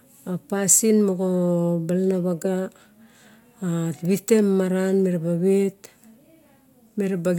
ga pasim mogo balanaviga. A vite mama ran meraba vat merab